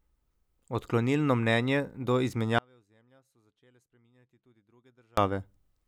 Odklonilno mnenje do izmenjave države.